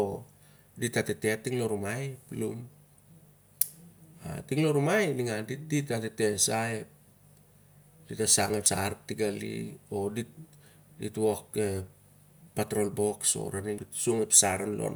dit atete ting lo rumai, ep lom. Ting lo rumai ningan dit dit assang ep. sar tinggalich o dit tol ep patrol box, epmani ep